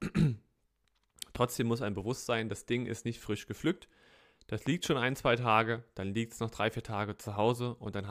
trotzdem muss ein Bewusstsein, das Ding ist nicht frisch gepflückt. Das liegt schon ein, zwei Tage, dann liegt es noch drei, vier Tage zu Hause und dann